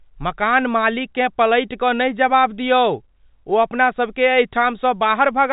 मकान मालिककेँ पलटिकँ नहि जवाब दियौ। ओ अपना सभकेँ एहिठामसँ बाहर भगा